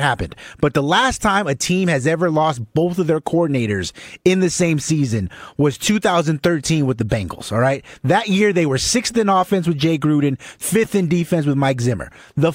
happened, but the last time a team has ever lost both of their coordinators in the same season was 2013 with the Bengals. All right. That year they were sixth in offense with Jay Gruden, fifth in defense with Mike Zimmer. The